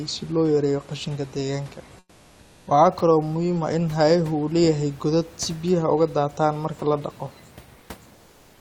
si loo yareyo qashinka dheeganka waxaa kale oo muhim ah in haayahu leyahay godad si biyaha ooga dhaataan marki ladhaqo